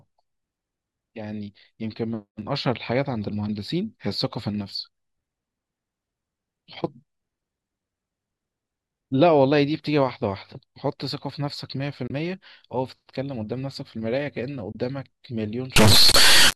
يعني يمكن من أشهر الحاجات عند المهندسين هي الثقة في النفس حط لا والله دي بتيجي واحدة واحدة حط ثقة في نفسك مية في المية أو تتكلم قدام نفسك في المراية كأن قدامك مليون شخص